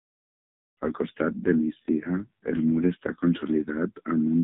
Al costat de migdia el mur està consolidat amb